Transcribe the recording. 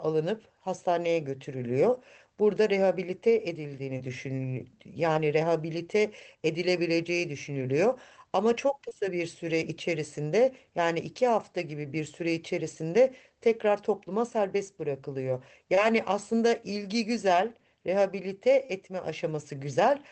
alınıp hastaneye götürülüyor. Burada rehabilite edildiğini düşün yani rehabilite edilebileceği düşünülüyor. Ama çok kısa bir süre içerisinde yani iki hafta gibi bir süre içerisinde tekrar topluma serbest bırakılıyor. Yani aslında ilgi güzel, rehabilite etme aşaması güzel